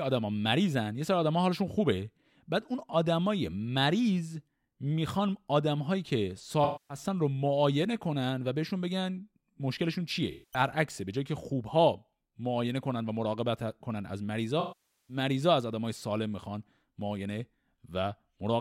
آدما مریضن یه سری آدما حالشون خوبه بعد اون آدمای مریض میخوان آدمهایی که سالم هستن رو معاینه کنن و بهشون بگن مشکلشون چیه برعکسه به جای که خوبها معاینه کنن و مراقبت کنن از مریضا مریضا از آدمای سالم میخوان معاینه و